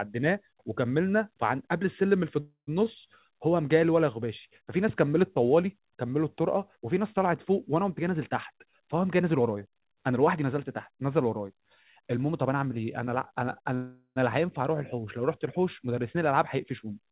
عديناه وكملنا فعن قبل السلم اللي في النص هو قام جاي ولا غباشي ففي ناس كملت طوالي كملوا الطرقه وفي ناس طلعت فوق وانا قمت جاي نازل تحت فهو قام جاي نازل ورايا انا لوحدي نزلت تحت نزل ورايا المهم طب انا اعمل ايه انا لا انا انا لا هينفع اروح الحوش لو رحت الحوش مدرسين الالعاب هيقفشوني